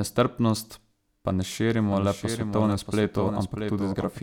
Nestrpnost pa ne širimo le po svetovnem spletu, ampak tudi z